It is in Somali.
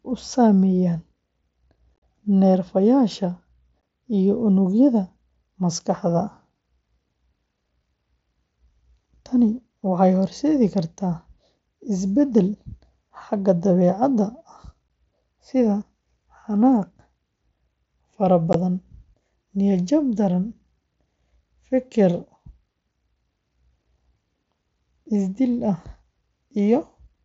u saameeyaan neerfayaasha iyo unugyada maskaxda. Tani waxay horseedi kartaa isbeddel xagga dabeecadda ah, sida xanaaq fara badan, niyad-jab daran, feker isdil ah